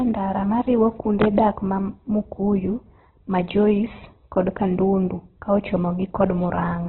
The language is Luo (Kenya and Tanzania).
endara mariwo kunde dak ma Mukuyu, Majocye kod Kandundu kaochomo gi kod Murang'a.